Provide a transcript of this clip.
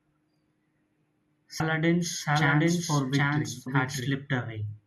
Saladin's chance for victory had slipped away.